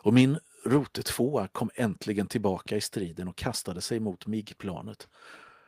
min Rote 2 kom äntligen tillbaka i striden och kastade sig mot MIG-planet